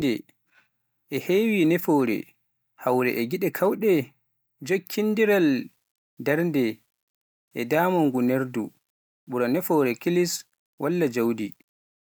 e heewi nafoore, hawra e geɗe keewɗe, jokkondiral, darnde, e ndimaagu neɗɗo, ɓura nafoore kaalis walla jawdi.